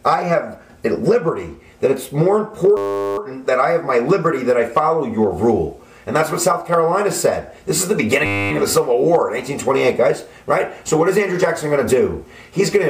I have liberty, that it's more important that I have my liberty that I follow your rule. And that's what South Carolina said. This is the beginning of the Civil War in 1828, guys, right? So what is Andrew Jackson going to do? He's going